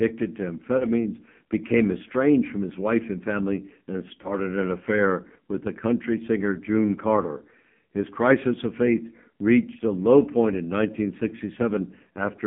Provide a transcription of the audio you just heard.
addicted to amphetamines, became estranged from his wife and family, and started an affair with the country singer June Carter. His crisis of faith reached a low point in 1967 after